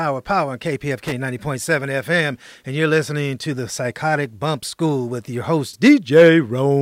Hour Power on KPFK 90.7 FM, and you're listening to the Psychotic Bump School with your host, DJ Rome,